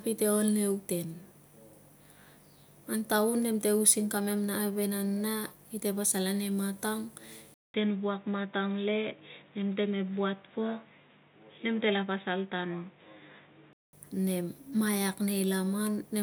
ite ol nei uten. Mang taun nemte using kamem keve nana, kite pasal ane matang kiten wuak matang le, nem te buat pok nem te la pasal tan nem maiak nei laman. Nem